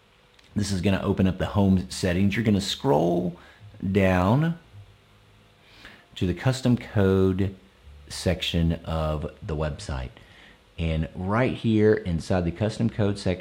This is gonna open up the home settings. You're gonna scroll down to the custom code section of the website. And right here inside the custom code section